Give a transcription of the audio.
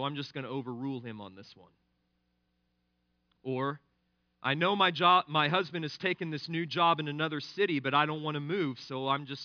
I'm just going to overrule him on this one. Or, I know my job my husband has taken this new job in another city, but I don't want to move, so I'm just